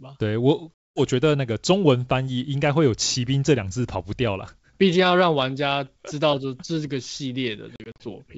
吧？对我，可觉得那个中文翻译应该会有“奇兵”这两字跑不掉了，毕竟要让玩家知道这这是个系列的这个作品。